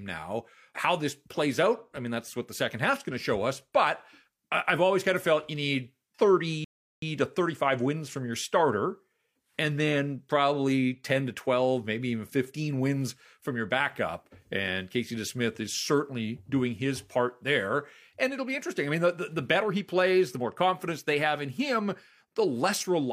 now, how this plays out, I mean, that's what the second half's going to show us. But I've always kind of felt you need 30 to 35 wins from your starter and then probably 10 to 12, maybe even 15 wins from your backup. And Casey DeSmith is certainly doing his part there. And it'll be interesting. I mean, the, the, the better he plays, the more confidence they have in him, the less